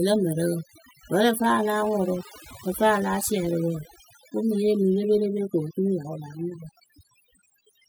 lǝ mǝrǝ wǝ́ ǝ lǝ fɨ a láa ŋʊrʊ ǝ lǝ faa láa siɛrɩ wǝǝ wɨ ŋ mɨ yee mɨ reperepe ko opoturu ya wɨ lá ŋʊrʊ.